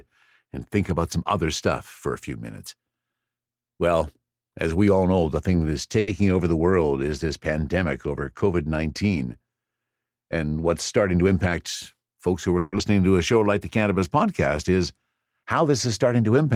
and think about some other stuff for a few minutes. Well, as we all know, the thing that is taking over the world is this pandemic over COVID 19. And what's starting to impact folks who are listening to a show like the Cannabis Podcast is how this is starting to impact